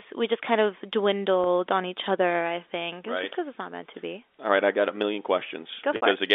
we just kind of dwindled on each other. I think it's right. just because it's not meant to be. All right, I got a million questions go because